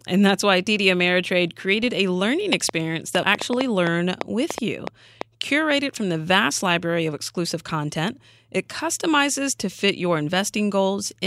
and that's why TD Ameritrade created a learning experience actually learn with you. Curated from the vast library of exclusive content, it customizes to fit your investing goals,